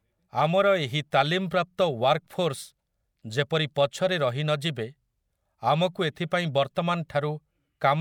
ଆମର ଏହି ତାଲିମପ୍ରାପ୍ତ ୱାର୍କଫୋର୍ସ ଯେପରି ପଛରେ ରହିନଯିବେ, ଆମକୁ ଏଥିପାଇଁ ବର୍ତ୍ତମାନ ଠାରୁ କାମ